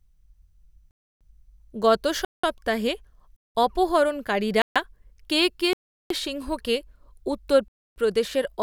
গত সপ্তাহে অপহরণকারীরা, কে কে সিংহকে, উত্তরপ্রদেশের